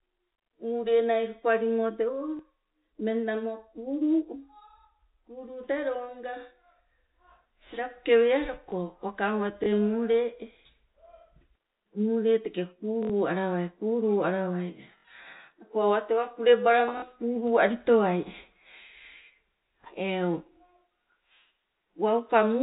muule nai lupalimo tewo ummeng namo kuulu, kuulu tee loonga silapoke wealuko wakang wate muule, muule teke kuulu alawai, kuulu alawai napo awatewa pulebalama kuulu alitowai eu. Wauka